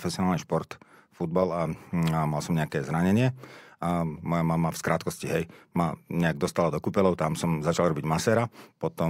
profesionálny šport, futbal a, a mal som nejaké zranenie. A moja mama v skrátkosti, hej, ma nejak dostala do kúpeľov, tam som začal robiť masera, potom